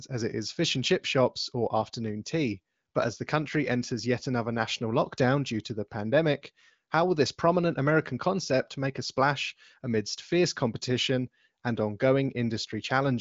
as it is fish and chip shops or afternoon tea but as the country enters yet another national lockdown due to the pandemic, how will this prominent American concept make a splash amidst fierce competition and ongoing industry challenges?